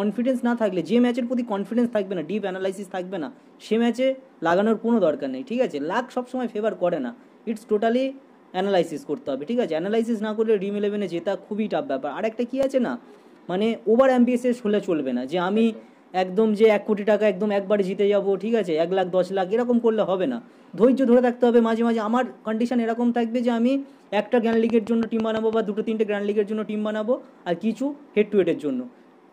confidence না থাকলে যে ম্যাচের প্রতি কনফিডেন্স থাকবে না ডিপ অ্যানালাইসিস থাকবে না সে ম্যাচে লাগানোর কোনো দরকার নেই ঠিক আছে লাখ সবসময় ফেভার করে না ইটস টোটালি অ্যানালাইসিস করতে হবে ঠিক আছে অ্যানালাইসিস না করলে ডিম ইলেভেনে জেতা খুবই টাফ ব্যাপার আর একটা কী আছে না মানে ওভার অ্যাম্বিসিয়াস হলে চলবে না যে আমি একদম যে এক কোটি টাকা একদম একবার জিতে যাব ঠিক আছে এক লাখ দশ লাখ এরকম করলে হবে না ধৈর্য ধরে থাকতে হবে মাঝে মাঝে আমার কন্ডিশন এরকম থাকবে যে আমি একটা গ্র্যান্ড লিগের জন্য টিম বানাবো বা দুটো তিনটে গ্র্যান্ড লিগের জন্য টিম বানাবো আর কিছু হেড টু হেডের জন্য